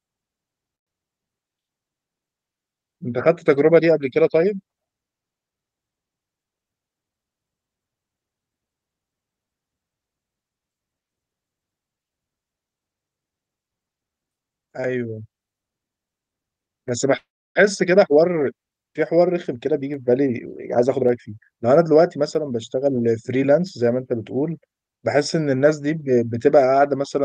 انت خدت التجربه دي قبل كده طيب ايوه بس بحس كده حوار في حوار رخم كده بيجي في بالي عايز اخد رايك فيه لو انا دلوقتي مثلا بشتغل فريلانس زي ما انت بتقول بحس ان الناس دي ب- بتبقى قاعده مثلا